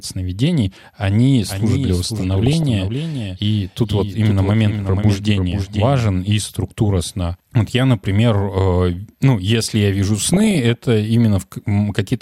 сновидений, они служат для восстановления и тут вот именно момент пробуждения важен и структура сна. Вот я, например, э, ну, если я вижу сны, это именно какие-то